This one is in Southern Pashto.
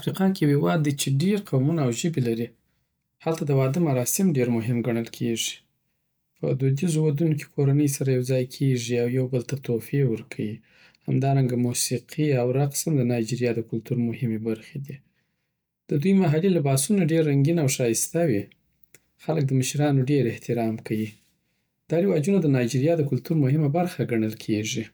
افریقا کی یو هیواد دی چی ډېر قومونه او ژبی لری هلته د واده مراسم ډېر مهم ګڼل کیږی په دودیزو ودونو کی، کورنۍ سره یو ځای کیږی او یوبل ته تحفی ورکوی همدارنګه، موسیقی او رقص د نایجیریا د کلتور مهمی برخې دی د دوی محلی لباسونه ډېر رنګین اوښایسته وی. خلک د مشرانو ډیر احترام کوی. دا رواجونه د نایجیریا د کلتوری مهمه برخه ګڼل کیږی.